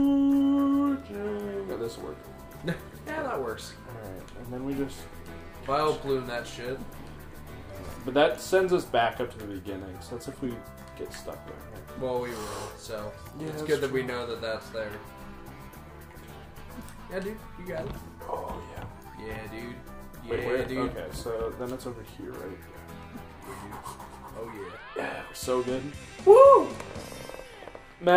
Leroy. do oh, this work. yeah, that works. All right, and then we just bio bloom that shit. But that sends us back up to the beginning. So that's if we get stuck there. Well, we will. So yeah, it's good true. that we know that that's there. Yeah, dude, you got it. Oh yeah. Yeah, dude. Yeah, Wait, dude. Okay, so then it's over here, right? Oh yeah. Yeah, we're so good. Woo! Max,